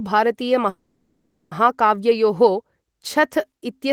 भारतीय महाकाव्ययोः छथ्